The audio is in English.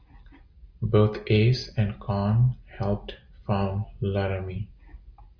Both Ace and Con helped found Laramie.